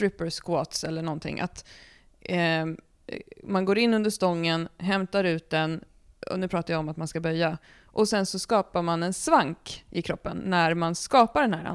stripper squats eller någonting. Att eh, man går in under stången, hämtar ut den, och nu pratar jag om att man ska böja, och sen så skapar man en svank i kroppen när man skapar den här